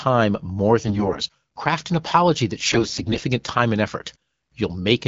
time more than yours. Craft an apology that shows significant time and effort. You'll make